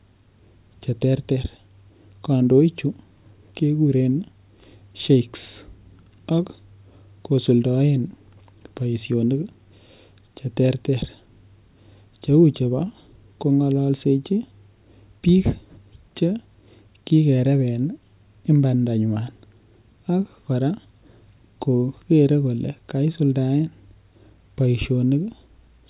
cheterter, kandoik chu keguren sheiks ak kosuldoe boisionik cheterter cheu chepo kong'alalseichi piik che kigerepen imbanda nywan ak koraa kogere kole kaisuldaen boisionik